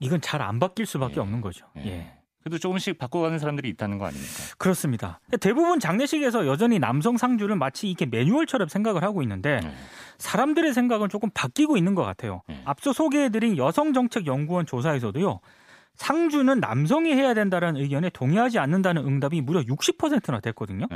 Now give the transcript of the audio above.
이건 잘 안 바뀔 수밖에 예. 없는 거죠. 예. 예. 그래도 조금씩 바꿔가는 사람들이 있다는 거 아닙니까? 그렇습니다. 대부분 장례식에서 여전히 남성 상주를 마치 이게 매뉴얼처럼 생각을 하고 있는데 네. 사람들의 생각은 조금 바뀌고 있는 것 같아요. 네. 앞서 소개해드린 여성정책연구원 조사에서도요. 상주는 남성이 해야 된다는 의견에 동의하지 않는다는 응답이 무려 60%나 됐거든요.